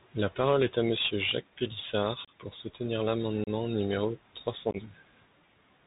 La parole est à Monsieur Jacques Pélissard, pour soutenir l’amendement numéro trois cent deux.